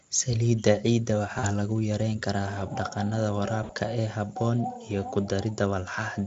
Saliidda ciidda waxaa lagu yarayn karaa hab-dhaqannada waraabka ee habboon iyo ku darida walxaha